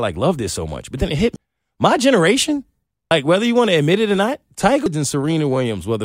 like love this so much. But then it hit My generation, like whether you want to admit it or not, Tiger Woods and Serena Williams were the